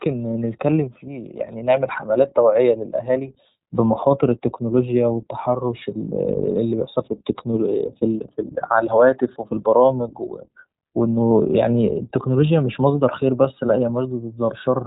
ممكن نتكلم فيه يعني نعمل حملات توعية للأهالي بمخاطر التكنولوجيا والتحرش ال- اللي بيحصل في التكنولو... في ال... في ال... على الهواتف وفي البرامج وانه يعني التكنولوجيا مش مصدر خير بس لا هي مصدر شر